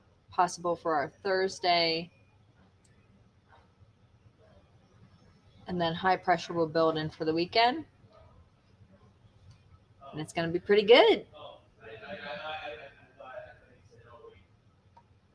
possible for our Thursday. And then high pressure will build in for the weekend. And it's going to be pretty good.